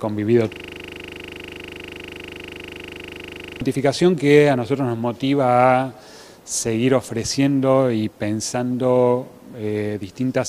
convivido identificación que a nosotros nos motiva a seguir ofreciendo y pensando eh, distintas